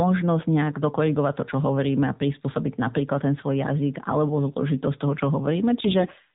možnosť nejak dokorigovať to, čo hovoríme a prispôsobiť napríklad ten svoj jazyk alebo zložitosť toho, čo hovoríme. Čiže